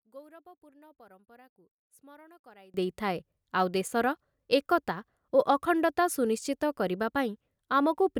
ଗୌରବପୂର୍ଣ୍ଣ ପରମ୍ପରାକୁ ସ୍ମରଣ କରାଇ ଦେଇଥାଏ ଆଉ ଦେଶର ଏକତା ଓ ଅଖଣ୍ଡତା ସୁନିଶ୍ଚିତ କରିବା ପାଇଁ ଆମକୁ